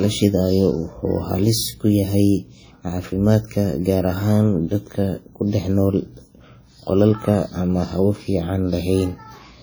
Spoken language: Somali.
la shidayo wuxuu halis ku yahay caafimaadka, gaar ahaan dadka ku dhex nool qolalka aan hawo fiican lahayn.